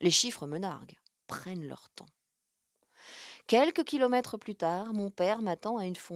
Les chiffres me narguent, prennent leur temps. Quelques kilomètres plus tard, mon père m'attend à une